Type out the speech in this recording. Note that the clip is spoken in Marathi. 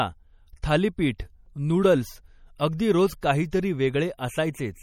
थालिपीठ, नूडल्स अगदी रोज काहीतरी वेगळे असायचेच.